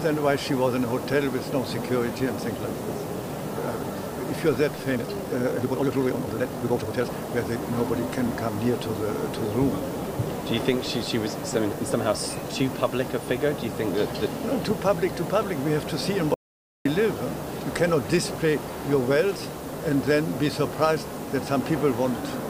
why she was in a hotel with no security and things like this. Uh, if you're that famous uh, and you put all your jewelry on, on the net, you go to hotels where they, nobody can come near to the, to the room. Do you think she, she was some, somehow too public a figure? Do you think that, that... No, too public, too public. We have to see in we live. You cannot display your wealth and then be surprised that some people want